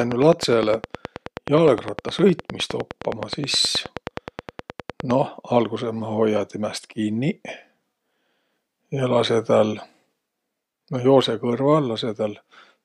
pidänüq latsõlõ jalgrattasõitmist oppama, sis noh, algusõh ma hoia timäst kinniq ja lasõ täl, noh, joosõ kõrval, lasõ täl